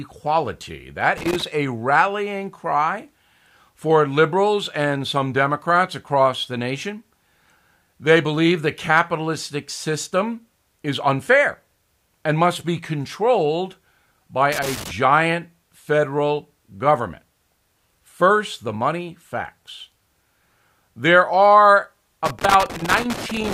inequality. That is a rallying cry for liberals and some Democrats across the nation. They believe the capitalistic system is unfair and must be controlled by a giant federal government. First, the money facts. There are about 19